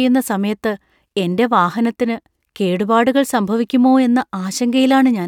ചെയുന്ന സമയത്ത് എന്‍റെ വാഹനത്തിന് കേടുപാടുകൾ സംഭവിക്കുമോ എന്ന ആശങ്കയിലാണു ഞാൻ.